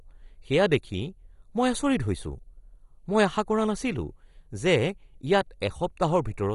সেয়া দেখি মই আচৰিত হৈছোঁ। মই আশা কৰা নাছিলো যে ইয়াত এসপ্তাহৰ ভিতৰতে